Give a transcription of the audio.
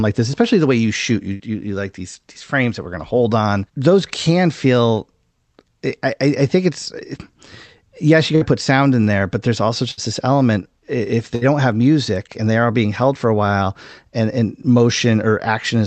like this, especially the way you shoot, you, you, you like these these frames that we're going to hold on. Those can feel. I, I, I think it's yes, you got to put sound in there, but there's also just this element if they don't have music and they are being held for a while and, and motion or action is